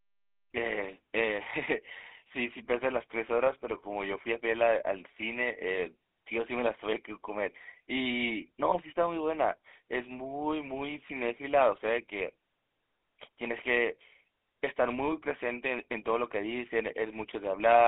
Eh, eh, sí, sí pesa las tres horas, pero como yo fui a fiel al, al cine, eh, sí o sí me las tuve que comer. Y no, sí está muy buena. Es muy, muy cinéfila, o sea que tienes que estar muy presente en, en todo lo que dicen, es mucho de hablar,